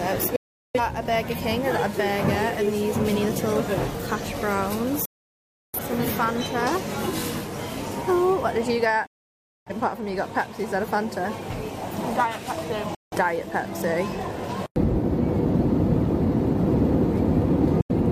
so. So we got a Burger King and a burger and these mini little hash browns. some Fanta. Oh, what did you get? apart from you got Pepsi instead of Fanta. Diet Pepsi. Diet Pepsi.